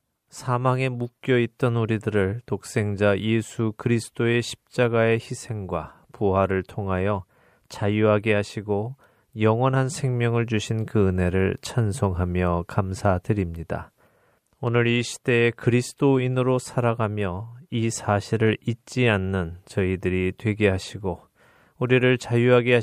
사망에 묶여 있던 우리들을 독생자 예수 그리스도의 십자가의 희생과 부활을 통하여 자유하게 하시고 영원한 생명을 주신 그 은혜를 찬송하며 감사드립니다. 오늘 이 시대의 그리스도인으로 살아가며 이 사실을 잊지 않는 저희들이 되게 하시고 우리를 자유하게